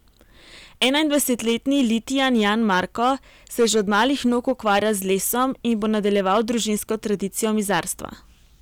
Enaindvajsetletni Litijan Jan Marko se že od malih nog ukvarja z lesom in bo nadaljeval družinsko tradicijo mizarstva.